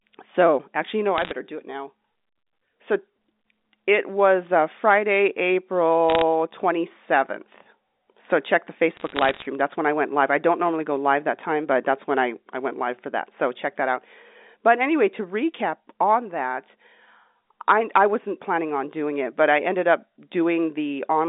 So, actually, you know, I better do it now. So, it was uh, Friday, April 27th so check the Facebook live stream. That's when I went live. I don't normally go live that time, but that's when I, I went live for that. So check that out. But anyway, to recap on that, I, I wasn't planning on doing it, but I ended up doing the